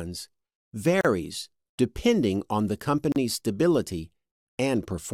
bonds varies depending on the company's stability and